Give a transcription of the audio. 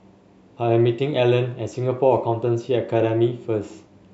I am meeting Allen at Singapore Accountancy Academy first